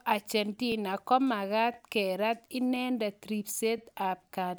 Argentina komakat kerat inendet ripset ap